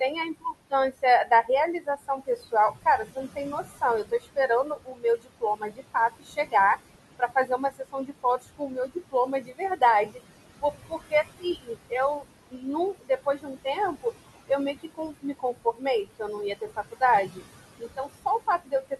Tem a importância da realização pessoal. Cara, você não tem noção. Eu tô esperando o meu diploma de fato chegar para fazer uma sessão de fotos com o meu diploma de verdade. Por- Porque assim, eu não, depois de um tempo, eu meio que con- me conformei que eu não ia ter faculdade. Então, só o fato de eu ter